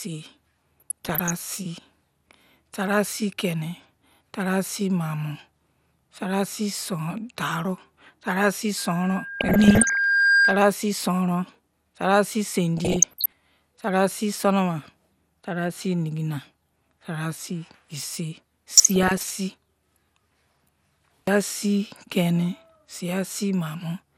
tarausi, tarausi keni, tarausi mamu tarausi taru, tarausi nein, tarausi soron, tarausi nigina, tarausi ese, siyasi siyasi keni